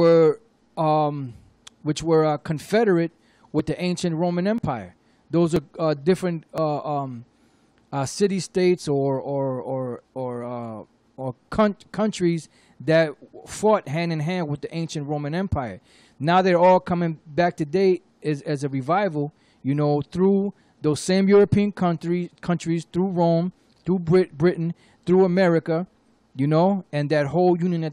were, um, which were uh, confederate with the ancient Roman Empire. Those are uh, different uh, um, uh, city states or, or, or, or, uh, or countries that fought hand in hand with the ancient Roman Empire now they're all coming back to date as, as a revival, you know, through those same European country, countries, through Rome, through Brit- Britain, through America, you know, and that whole union that